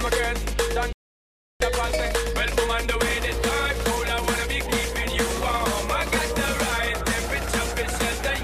my girls. Than the ball say, well, woman, the way